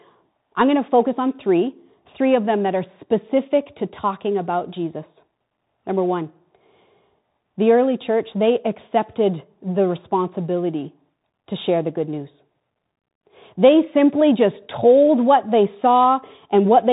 I'm going to focus on three, three of them that are specific to talking about Jesus. Number one, the early church, they accepted the responsibility to share the good news. They simply just told what they saw and what they